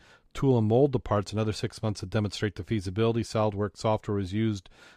tool and mold the parts another six months to demonstrate the feasibility. SolidWorks software was used